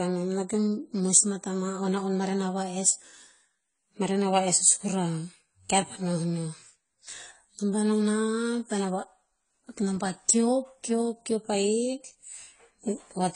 ka nom, noh ke eom moes mah tah mah o naon maren a vaes- maren a vaes o sura ke ear pah nohnoh. Nom pah noh nah, paena nom pah keop, keop, keop ahik vaten